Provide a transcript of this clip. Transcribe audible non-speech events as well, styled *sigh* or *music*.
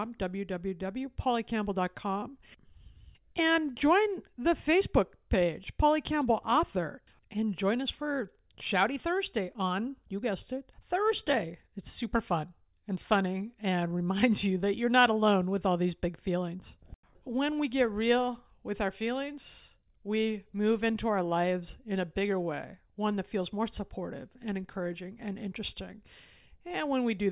www.pollycampbell.com, and join the Facebook page, Polly Campbell Author and join us for Shouty Thursday on, you guessed it, Thursday. It's super fun and funny and *laughs* reminds you that you're not alone with all these big feelings. When we get real with our feelings, we move into our lives in a bigger way, one that feels more supportive and encouraging and interesting. And when we do